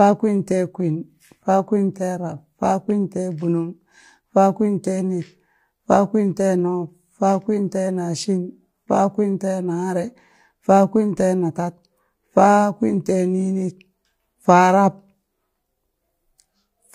fakwinteekwin, fakwinteerab, fakwinteegbunung, fakwinteenet, fakwinteenub, fakwinteenashin, fakwinteenare, fakwinteenatad, fakwinteeninit farab,